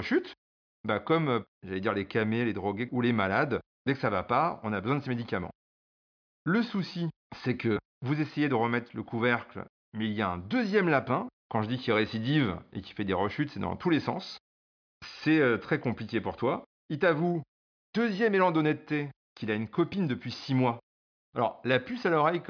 rechute, bah, comme euh, j'allais dire les camés, les drogués ou les malades, dès que ça va pas, on a besoin de ces médicaments. Le souci, c'est que vous essayez de remettre le couvercle, mais il y a un deuxième lapin. Quand je dis qu'il récidive et qu'il fait des rechutes, c'est dans tous les sens. C'est euh, très compliqué pour toi. Il t'avoue, deuxième élan d'honnêteté, qu'il a une copine depuis six mois. Alors, la puce à l'oreille quand